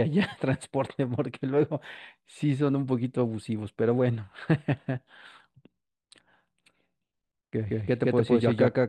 haya transporte, porque luego sí son un poquito abusivos, pero bueno. ¿Qué, qué te puedo decir? Yo acá,